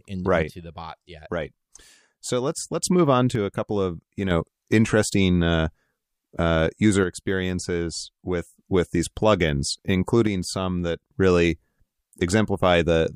in, right. into the bot yet. Right. So let's let's move on to a couple of you know interesting uh, uh, user experiences with with these plugins, including some that really exemplify the